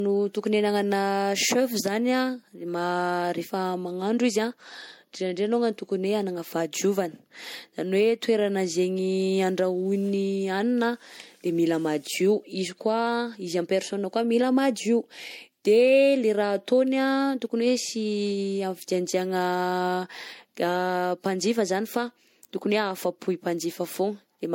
tokony anagnanà chef zany anh ma- rehefa magnandro izy anh, ndraindray longany tokony hoe hanagna fahadiovana, zany hoe toerana zaigny andrahoiny hanina de mila madio, izy koa anh izy en personne koa mila madio, de le raha ataony anh tokony hoe sy avy de andiagna mpanjifa zany fa tokony hoe ahafa-poy mpanjifa foagna, de